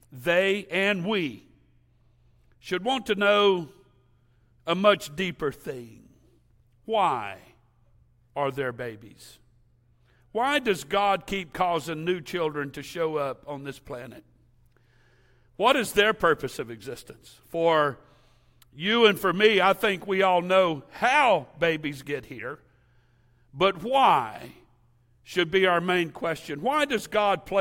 they and we should want to know a much deeper thing. Why are there babies? Why does God keep causing new children to show up on this planet? What is their purpose of existence? For you and for me, I think we all know how babies get here, but why should be our main question. Why does God